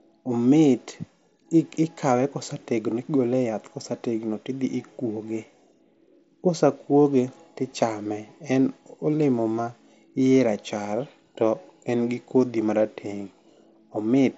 Omit. Ikawe kosetegno igole yath kosetegno ti dhi ikuoge. Kose kuoge tichame. En olemo ma yie rachar to en gi kodhi marateng'. Omit